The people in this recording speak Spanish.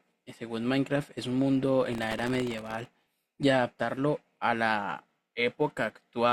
eh, según Minecraft, es un mundo en la era medieval y adaptarlo a la época actual